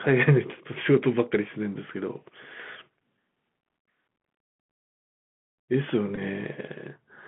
海外の人と仕事ばっかりしてるんですけど、ですよね。